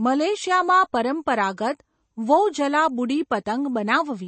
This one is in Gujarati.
મલેશિયામાં પરંપરાગત વૌ જલા બુડી પતંગ બનાવવી.